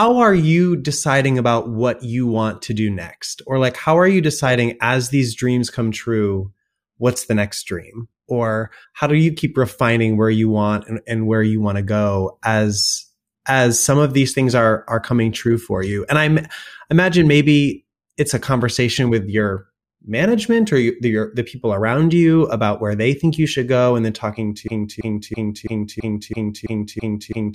are you deciding about what you want to do next? Or, like, how are you deciding as these dreams come true, what's the next dream? Or how do you keep refining where you want and, and where you want to go as as some of these things are are coming true for you and i imagine maybe it's a conversation with your management or your, your, the people around you about where they think you should go and then talking to